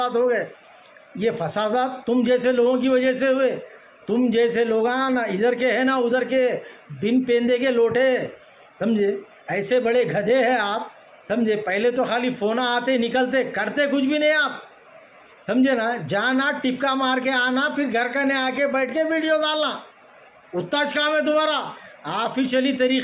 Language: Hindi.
हो गए ये फसादात तुम जैसे लोगों की वजह से हुए तुम जैसे लोग ना इधर के हैं ना उधर के बिन पेंदे के लोटे समझे ऐसे बड़े गधे हैं आप समझे पहले तो खाली फोना आते निकलते करते कुछ भी नहीं आप समझे ना जाना टिपका मार के आना फिर घर करने आके बैठ के वीडियो डालना उताज काम है तुम्हारा ऑफिशियली तरीके